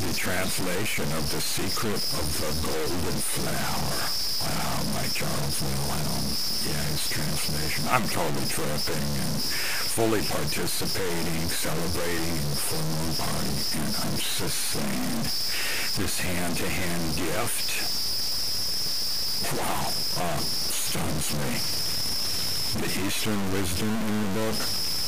the translation of The Secret of the Golden Flower. Wow, by Charles Wilhelm yeah, his translation. I'm totally tripping and fully participating, celebrating in the full moon party. And I'm just saying, this hand-to-hand -hand gift, wow, uh, stuns me. The Eastern wisdom in the book,